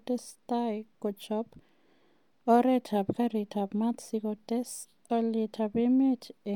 kotesetai kuchobe oret ab kariit ab maat si kotees olyet ab sobeet